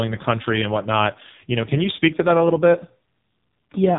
the country and whatnot. You know, can you speak to that a little bit? Yeah,